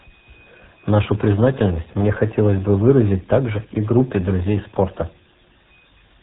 Нашу признательность мне хотелось бы выразить также и Группе друзей спорта.